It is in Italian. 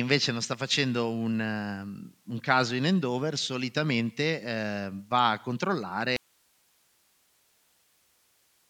invece non sta facendo un, ehm, un caso in handover solitamente eh, va a controllare